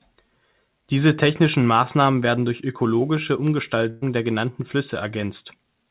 Diese technischen Maßnahmen werden durch ökologische Umgestaltungen der genannten Flüsse ergänzt.